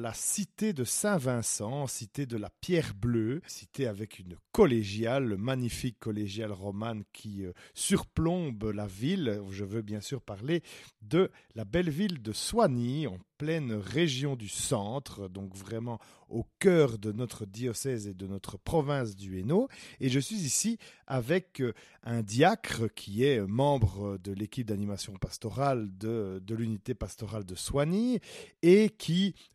la cité de Saint-Vincent, cité de la Pierre Bleue, cité avec une collégiale, magnifique collégiale romane qui euh, surplombe la ville. Je veux bien sûr parler de la belle ville de Soigny, en pleine région du centre, donc vraiment au cœur de notre diocèse et de notre province du Hainaut. Et je suis ici avec euh, un diacre qui est euh, membre de l'équipe d'animation pastorale de, de l'unité pastorale de Soigny et qui